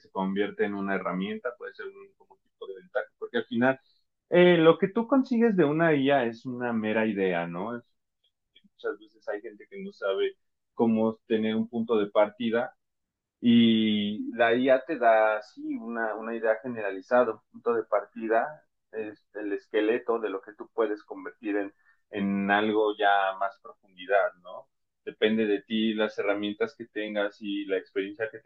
se convierte en una herramienta, puede ser un, como tipo de ventaja, porque al final eh, lo que tú consigues de una IA es una mera idea, ¿no? Es- muchas veces hay gente que no sabe cómo tener un punto de partida y la IA te da así una, una idea generalizada, un punto de partida, es el esqueleto de lo que tú puedes convertir en, en algo ya más profundidad, ¿no? Depende de ti las herramientas que tengas y la experiencia que